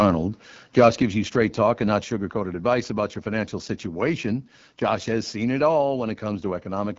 Arnold. Josh gives you straight talk and not sugar-coated advice about your financial situation. Josh has seen it all when it comes to economic